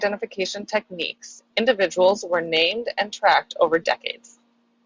photo-identification techniques, individuals were named and tracked over decades.